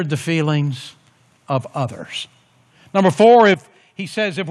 the feelings of others. Number four, if he says, if